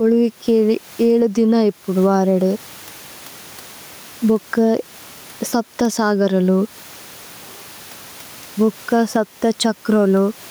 ഉലുവികേലി ഏലു ധിന ഇപുദു വരദു। ഭുക്ക സപ്ത സഗരലു। ഭുക്ക സപ്ത ഛക്രലു।